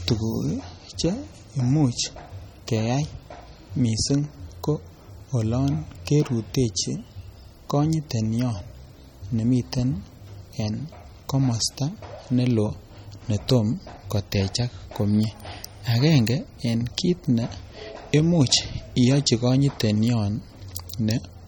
tuguk Che Imuch keyai mising ko olon Ke rutechi konyitenyon nemiten en komosta neloo netom kotechak komie agenge en kit ne Imuch iyochi konyitenyon ne